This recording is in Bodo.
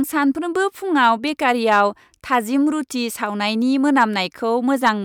सानफ्रोमबो फुंआव बेकारियाव थाजिम रुथि सावनायनि मोनामनायखौ मोजां